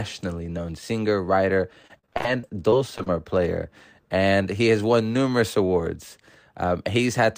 known singer, writer, and dulcimer player, and he has won numerous awards. Um, he's had